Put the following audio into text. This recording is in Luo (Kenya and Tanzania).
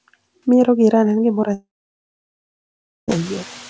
Miero gi Iran en gimoro oyiego.